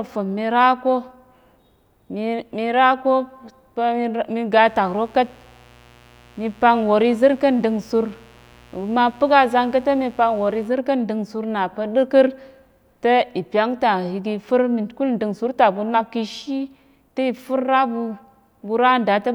fìm mirako mirako pa̱ miga taroka̱t mipang wor izir ka̱ nding sur ma pək azang ka̱te mipang wor izir ka̱ nding sur napa̱ ɗəkər te ipyangta igi firmi kul ndingsurta ɓunak kishi ti fir aɓu ɓu ra nda te